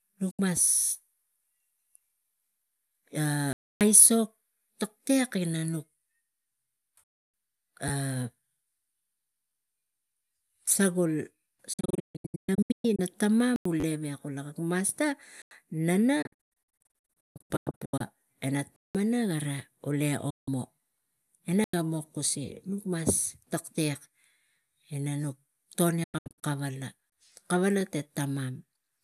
Nuk mas aisok tetek ina nuk sagul kala nami tamam ule we kula na nana ang papua eng tamana ule omo e naga mo kusi nuk ma taktek ina nuk suka kam kavala, kavale te tamam,